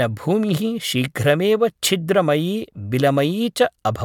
भूमिः शीघ्रमेव छिद्रमयी बिलमयी चअभवत्।